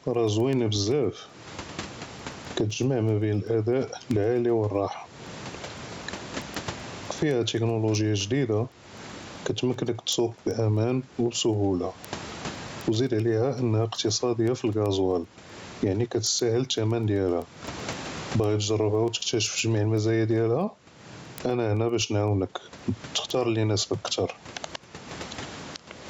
רָאה זוּוִינָה בְּזָאפ, כְּתִגְ'מַע בֵּין אֶלְאַדָאאֶ אל־עָאלִי וְאֶלְרָאחַה, פִיהָא תֶכְנוֹלוֹגִיָּה גְ'דִידָה כְּתְמַכֶּנֶּכ תְּסוּק בִּאַמָאן וּסְהוּלָה, וְזִיד עָלִיהָ אַנַהָא אִקְתִצָאדִיָּה פִּי אֶלְעָאזְווָאל יַעְנִי כְּתִסְתָאהֶל אֶת־תְּמַן דִיַאלְהָא, בָּעְ'יִית תְּגַ'רִּבְּהָא וּתְכְּתַשֶׁף גְ'מִיע אֶלְמַזָאיָא דִיַאלְהָא, אַנָא הֲנָא בָּאש נְעָאוֶנְכ תְּכְּתָ'אר אֶלְלִי יְנָאסֶבֶּכ כְּתַר.